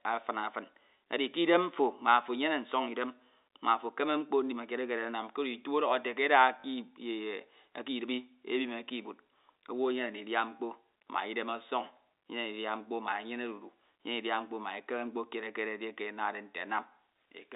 afina fin Edi ke idem fo mbak ofo enyene nsọñ idem, mbak ofo ekeme mkpo ndimekied ekededi anam, koro ito edohọ ete ke eda eke iarbi ebim eke ibud. Owe enyene naidia mkpo mbak idem ọsọñ, enyene ndutia mkpo mbak enyene odud, enyene ndidia mkpo mbak e keme mkpo kied ekededi eke amade nte e nam, ekeme